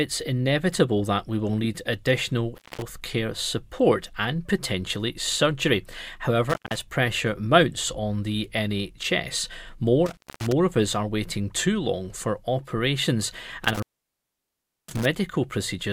it's inevitable that we will need additional healthcare support and potentially surgery. However, pressure mounts on the NHS, more more of us are waiting too long for operations, medical procedures